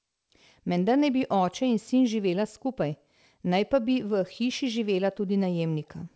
Menda naj bi oče in sin živela skupaj, naj pa bi v hiši živela tudi najemnika.